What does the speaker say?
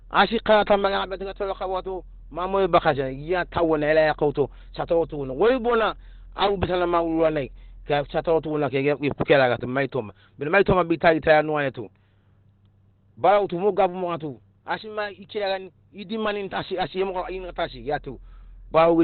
asi karata ma ḡeḡabiato ḡetore kauato mamoe ba karata sena ḡia tauḡena eraḡekauto satauro tuḡunai, ḡoi bona au bitana maḡuri uranai ikirato satauro tuḡunai ḡekuke raḡeato mai toma bena toma bita ḡitaiani nuḡanai tu barau tu mo gabu moḡa tu asi ma ikiragiani, idimani ta asi- asi iomoḡa iniḡa ta asiḡi ḡia tu barau